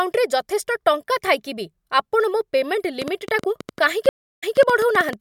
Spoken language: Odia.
ଆକାଉଣ୍ଟରେ ଯଥେଷ୍ଟ ଟଙ୍କା ଥାଇକି ବି ଆପଣ ମୋ ପେ'ମେଣ୍ଟ ଲିମିଟ୍‌ଟାକୁ କାହିଁକି ବଢ଼ଉନାହାନ୍ତି?